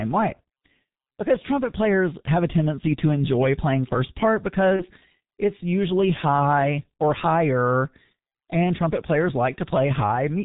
way. Because trumpet players have a tendency to enjoy playing first part because it's usually high or higher, and trumpet players like to play high